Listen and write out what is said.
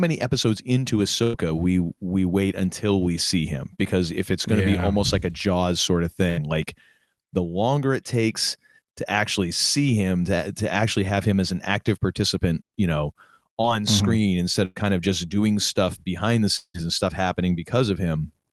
many episodes into Ahsoka we we wait until we see him because if it's going to yeah. be almost like a Jaws sort of thing, like the longer it takes to actually see him, to, to actually have him as an active participant, you know, on mm-hmm. screen instead of kind of just doing stuff behind the scenes and stuff happening because of him.